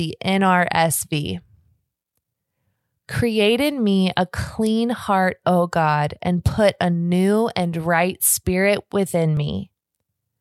the NRSV. Create in me a clean heart, O God, and put a new and right spirit within me.